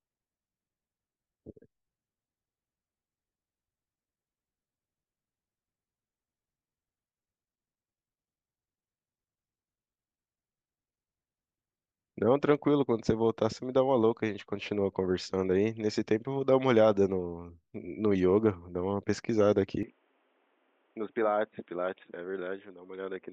Não, tranquilo, quando você voltar, você me dá uma louca, a gente continua conversando aí. Nesse tempo eu vou dar uma olhada no, no yoga, vou dar uma pesquisada aqui. Nos Pilates, Pilates, é verdade, vou dar uma olhada aqui